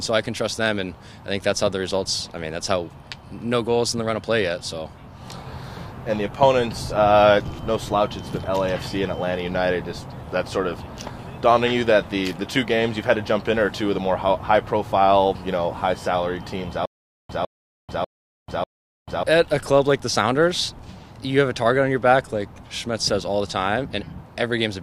so I can trust them. And I think that's how the results. I mean, that's how no goals in the run of play yet. So. And the opponents, uh, no slouches, but LAFC and Atlanta United, just that sort of dawned on you that the the two games you've had to jump in are two of the more high profile, you know, high salary teams out at a club like the Sounders, you have a target on your back, like Schmetz says all the time, and every game's a